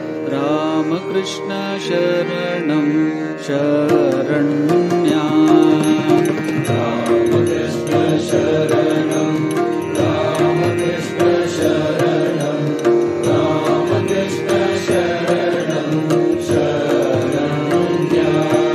रामकृष्ण शरणं शरण्या